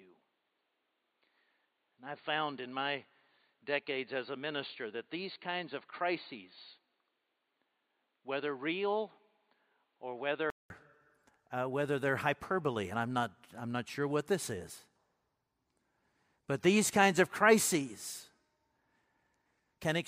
you. And I've found in my decades as a minister that these kinds of crises, whether real or whether, uh, whether they're hyperbole, and I'm not, I'm not sure what this is, but these kinds of crises can